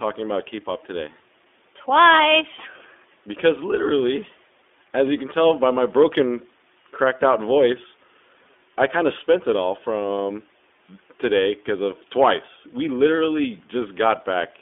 talking about K-pop today? Twice. Because literally, as you can tell by my broken, cracked out voice, I kind of spent it all from today because of twice. We literally just got back.